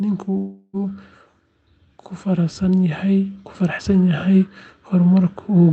Ninku ku faraxsan yahay horumarka uu gaaray,